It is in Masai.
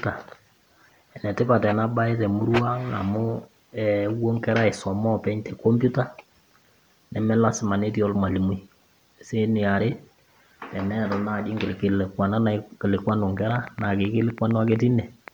Enetipat ena baye temurua ang' amu ee epuo nkera aisoma oopeny tekompyuta nemelasima netii olmalimui. Ore sii eneare, eneata naji inkikilikuanat naikilikianu nkera nake eikilikuanu ake tine